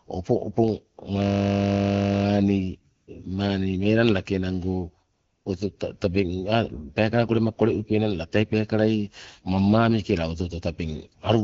opong opong maani, maani melang lake enang go peekala go lema kole epenang la tei peekalai mammamike oto oto tabeng